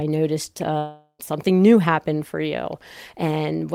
noticed uh, something new happened for you. And